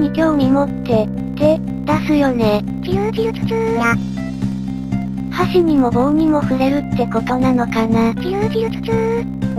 に興味持って、手、出すよね。ピューピューューや。箸にも棒にも触れるってことなのかな。ピューピューュー